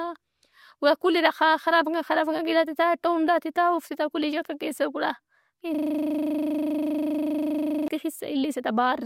کل ئے تا خا- خرابنگا خرابنگا گِڑات ئےتا، ٹونڈات ئے تااوفت ئے تا کل یے یکہ کیسہ گُڑا۔ اے تِخسہ الِّسہ تا بارِرہ۔